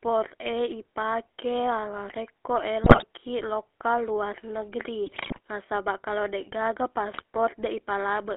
e ipake alarekko eloqkiq loqka luar negri nasabaq kalau deqgaga paspor deq ipalabekkiq